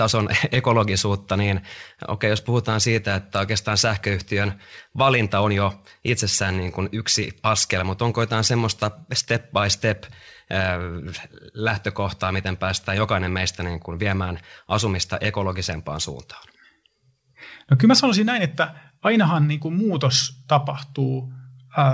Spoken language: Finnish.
ekologisuutta, niin okei, okay, jos puhutaan siitä, että oikeastaan sähköyhtiön valinta on jo itsessään niin kuin yksi askel, mutta onko jotain semmoista step by step äh, lähtökohtaa, miten päästään jokainen meistä niin kuin viemään asumista ekologisempaan suuntaan? No kyllä mä sanoisin näin, että ainahan niin kuin muutos tapahtuu äh,